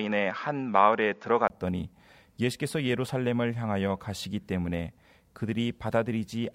아인의한 마을에 들어갔더니 예수께서 예루살렘을 향하여 가시기 때문에 그들이 받아들이지